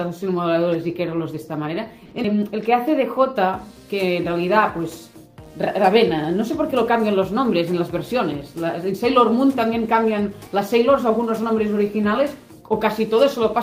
a los simuladores y quererlos de esta manera. Em, el que hace de J, que en realidad pues Ravena, no sé por qué lo cambian los nombres en las versiones. en Sailor Moon también cambian las Sailors algunos nombres originales o casi todos se lo